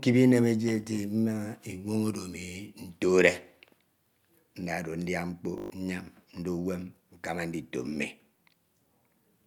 mmi eke ntono mi ke itu. nnyun nka mfiak nyon ndi itu. tono nkemama mi kitu nkip inem itu eke. totno ke akpri mmi nkip inem